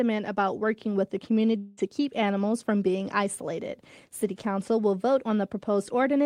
adamant about working with the community to keep animals from being isolated. City Council will vote on the proposed ordinance